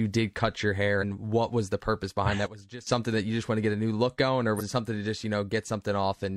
did cut your hair and what was the purpose behind that? Was just something that you just want to get a new look going, or it something to just you know get something off and